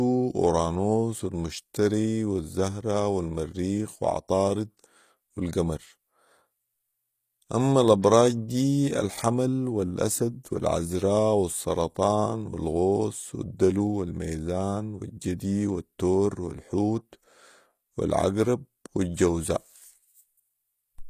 و اورانوس والمشتري و الزهرة و المريخ و عطارد و القمر .أما الأبراج دي الحمل والاسد و العذراء و السرطان و القوس والدلو و الميزان والجدي والتور والحوت و العقرب و الجوزاء